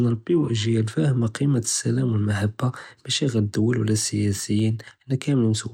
נרביו אג'יאל פאמה קימה אלסלאם ואלمحבה, משי גר אסיאסיין, חנא קמל